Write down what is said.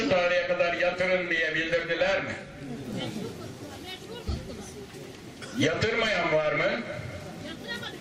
tarihe kadar yatırın diye bildirdiler mi? Yatırmayan var mı?